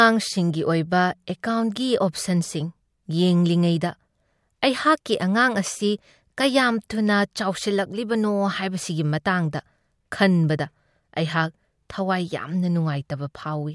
ꯑꯉꯥꯡꯁꯤꯡꯒꯤ ꯑꯣꯏꯕ ꯑꯦꯀꯥꯎꯟꯀꯤ ꯑꯣꯞꯁꯟꯁꯤꯡ ꯌꯦꯡꯂꯤꯉꯩꯗ ꯑꯩꯍꯥꯛꯀꯤ ꯑꯉꯥꯡ ꯑꯁꯤ ꯀꯌꯥꯝ ꯊꯨꯅ ꯆꯥꯎꯁꯤꯜꯂꯛꯂꯤꯕꯅꯣ ꯍꯥꯏꯕꯁꯤꯒꯤ ꯃꯇꯥꯡꯗ ꯈꯟꯕꯗ ꯑꯩꯍꯥꯛ ꯊꯋꯥꯏ ꯌꯥꯝꯅ ꯅꯨꯡꯉꯥꯏꯇꯕ ꯐꯥꯎꯢ ꯫